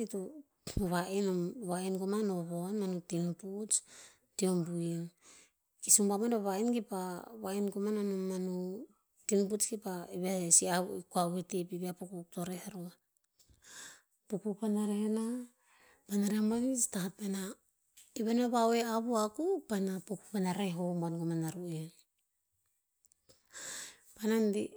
ito va'en o va'en koman o von manu tinputz, teo buin. Ke sumbuav boneh pa va'en ki pa va'en koman a nom manu tinputz ki pah, ive he sih avu kua vuiti pi veh a pukpuk to reh roh. Pukpuk paena reh nah, paena reh sahata na, i vana va'oe avo akuk paena pukpuk paena reh hop buan koman a ru'en. Paena deh,